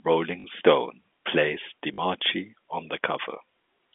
"Rolling Stone" placed DeMarchi on the cover.